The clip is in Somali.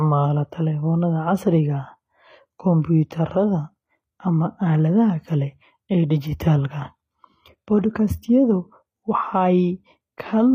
isticmaala taleefannada casriga ah, kumbuyuutarrada, ama aaladaha kale ee dijitaalka ah. Podcast-yadu waxay ka